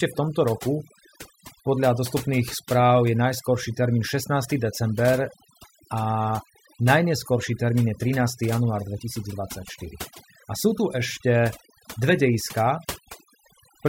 v tomto roku. Podľa dostupných správ je najskorší termín 16. december a najneskorší termín je 13. január 2024. A sú tu ešte dve dejiska.